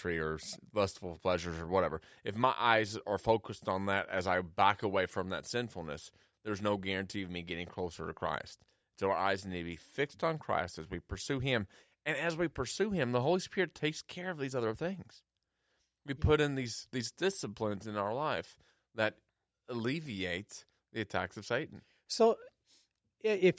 or lustful pleasures or whatever. If my eyes are focused on that as I back away from that sinfulness, there's no guarantee of me getting closer to Christ. So our eyes need to be fixed on Christ as we pursue Him. And as we pursue Him, the Holy Spirit takes care of these other things. We put in these these disciplines in our life that alleviate the attacks of Satan. So, if